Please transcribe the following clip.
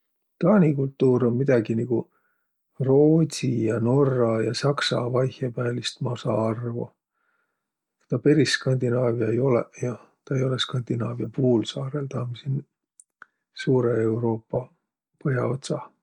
Taani kultuur um midägi nigu roodsi ja norra ja s'aksa vaihõpäälist, ma saa arvo. Tä peris skandinaavia ei olõq jo, tä ei lõq Skandinaavia puulsaarõl, taa um siin suurõ Euruupa põh'aotsah.